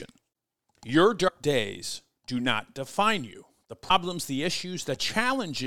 Your dark days do not define you. The problems, the issues, the challenges